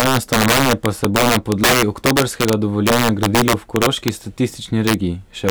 eno stanovanje pa se bo na podlagi oktobrskega dovoljenja gradilo v koroški statistični regiji, še